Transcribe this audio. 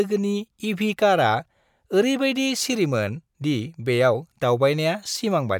लोगोनि E. V. कारआ ओरैबायदि सिरिमोन दि बेयाव दावबायनाया सिमांबादिमोन।